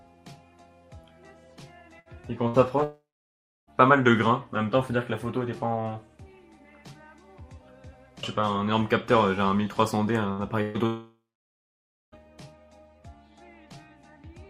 Et quand on s'approche, pas mal de grains. En même temps, faut dire que la photo était pas en. J'ai pas un énorme capteur, j'ai euh, un 1300D, un appareil photo